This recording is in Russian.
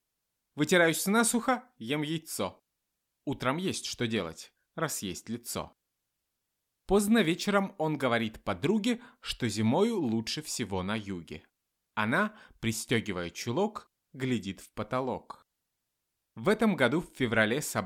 Вытираюсь с насухо, ем яйцо. Утром есть что делать, раз есть лицо. Поздно вечером он говорит подруге, что зимою лучше всего на юге. Она, пристегивая чулок, глядит в потолок. В этом году в феврале